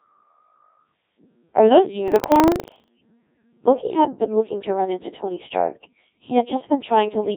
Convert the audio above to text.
Are those unicorns? Loki hadn't been looking to run into Tony Stark. He had just been trying to lead